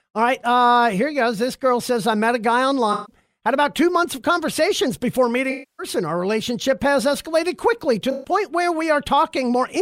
All right, uh, here goes. This girl says, I met a guy online. Had about two months of conversations before meeting person. Our relationship has escalated quickly to point where we are talking more